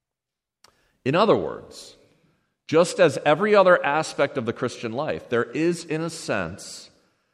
In other words, just as every other aspect of the Christian life, there is, in a sense,